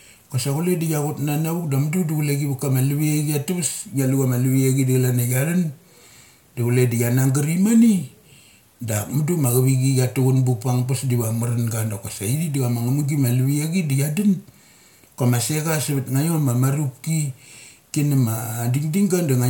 Kusa chule da chic chit nanavuk da mudu da chulei vaka ma alavechi ataves ngia iu chama aiavechia da calania chiathun, du chule da chia nagarimane dak mudu ma chivichi chia tuchun vuik panga pes diva amarun ga doki saithik da chama amang gima alivichi da cha dun kamas secha sevat ngaim ma marupki ki na ma ding ding ga da